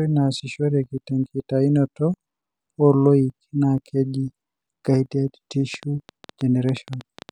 nasishoreki tenkitayunoto oloik na keji gided tissue generation.